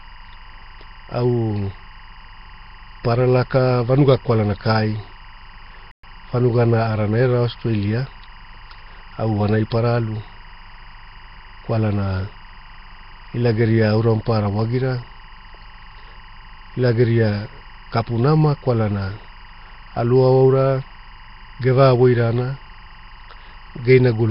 Au Para laka vanuga kwalana kai. Vanugana arana era. Australia, ai vonai para alu kwalana ila geria auramapara wagira, ila geria kapu nama kwalana aluao aura gevega woirana, ge inagukuna